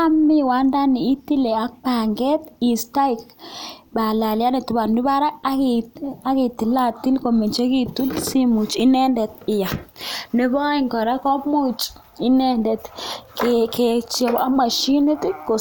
miwandani itile ak panget iistoi palalietab nemi barak ak itilatil komengechitu simuch inendet iam. Nebo aeng kora, ko imuch inendet kechope moshinit